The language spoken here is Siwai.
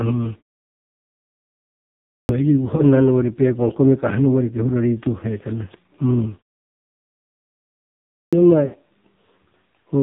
nohungong, ho hoi riku honna noworiki pekong komikah noworiki huro rituh'etono. nommai ho